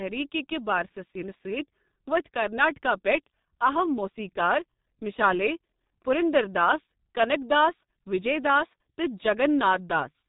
تحریٖکہِ کہِ بارسس یِنہٕ سۭتۍ ؤتھۍ کرناٹکہ پٮ۪ٹھٕ اَہم موسیٖقار مثالے پُرنٛدرداس، کَنک داس، وِجے داس ، تہٕ جَگن ناتھ دَاس۔